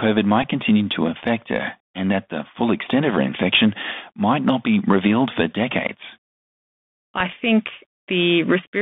COVID might continue to affect her and that the full extent of her infection might not be revealed for decades. I think the